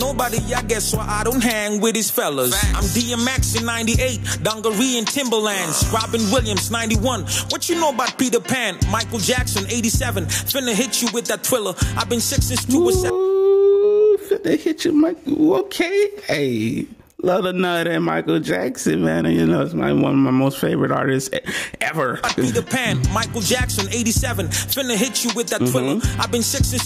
nobody, I guess why I don't hang with these fellas. Facts. I'm DMX in 98, Dungaree in Timberlands, Robin Williams 91. What you know about Peter Pan? Michael Jackson 87. Finna hit you with that thriller. I've been six since two or seven. Finna hit you, Mike. Okay. Hey. Love Nut and Michael Jackson, man. And, you know, it's my one of my most favorite artists ever. Peter Pan, Michael Jackson, 87. Finna hit you with that mm -hmm. thriller. I've been six since